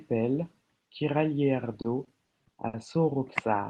Csepel, Királyerdő à Soroksár,